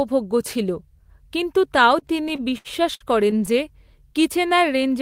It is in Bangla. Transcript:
উপভোগ্য ছিল, কিন্তু তাও তিনি বিশ্বাস করেন যে, কিচেনার